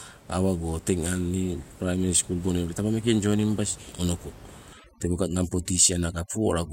awago teng aang praimari skulgo onoi taba meeke enjoying bas onoko tewo ngangpo tisia naa poalago